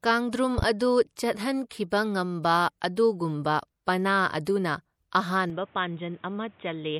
ꯀꯥꯡꯗ꯭ꯔꯨꯝ ꯑꯗꯨ ꯆꯠꯍꯟꯈꯤꯕ ꯉꯝꯕ ꯑꯗꯨꯒꯨꯝꯕ ꯄꯅꯥ ꯑꯗꯨꯅ ꯑꯍꯥꯟꯕ ꯄꯥꯟꯖꯟ ꯑꯃ ꯆꯜꯂꯦ